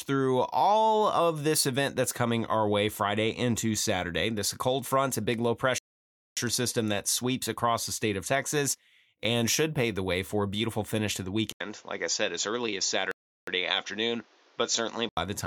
through all of this event that's coming our way Friday into Saturday. This cold front's a big low pressure system that sweeps across the state of Texas and should pave the way for a beautiful finish to the weekend. Like I said, as early as Saturday afternoon but certainly by the time